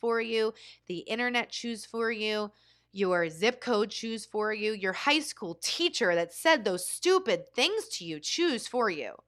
for you, the internet choose for you, your zip code choose for you, your high school teacher that said those stupid things to you choose for you.